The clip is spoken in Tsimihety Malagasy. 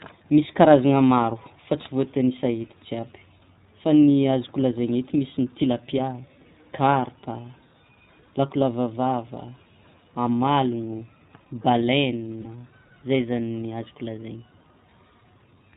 misy karazana maro fa tsy voatanisa eto jiaby fa ny azoko lazaina eto misy ny tilapia, karpa, lako lava vava, amalogno, baleina zay zany ny azoko lazaina.